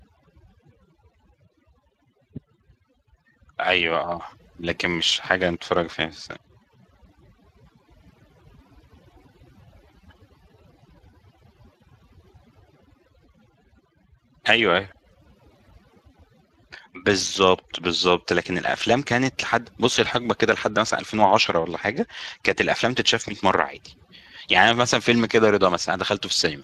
ايوه اه لكن مش حاجه نتفرج فيها في السينما ايوه ايوه بالظبط بالظبط لكن الافلام كانت لحد بصي الحقبه كده لحد مثلا 2010 ولا حاجه كانت الافلام تتشاف 100 مره عادي يعني أنا مثلا فيلم كده رضا مثلا انا دخلته في السينما